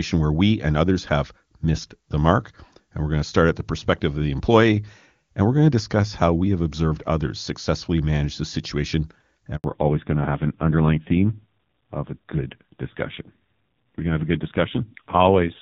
where we and others have missed the mark. And we're going to start at the perspective of the employee. And we're going to discuss how we have observed others successfully manage the situation. And we're always going to have an underlying theme of a good discussion. We're going to have a good discussion? Always.